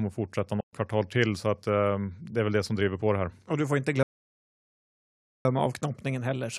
fortsätta något kvartal till så att det är väl det som driver på det här. Och du får inte glömma avknoppningen heller